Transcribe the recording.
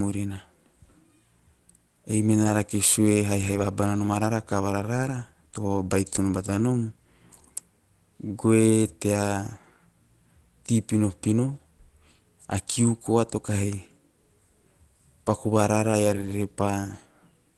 vamurina ei mena rake sue haihai vaha bana noma rara kavara rara to va babaitono batanom, goe tea tei pinopino a kiu koa to kahi paku varara eara repa